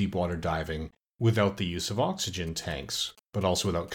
water diving without the use of oxygen tanks, but also without